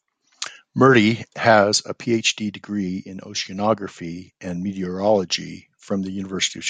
Murty has a PhD degree in oceanography and meteorology from the University of